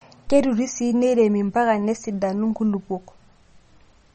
Keturi sii neiremi mpaka nesidanu nkulupuok.